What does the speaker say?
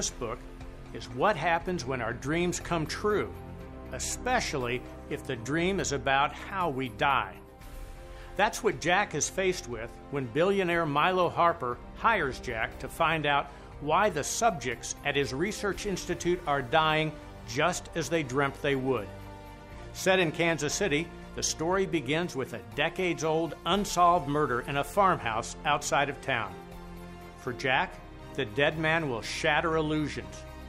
book is what happens when our dreams come true, especially if the dream is about how we die. That's what Jack is faced with when billionaire Milo Harper hires Jack to find out why the subjects at his research institute are dying just as they dreamt they would. Set in Kansas City, the story begins with a decades old unsolved murder in a farmhouse outside of town. For Jack, the dead man will shatter illusions,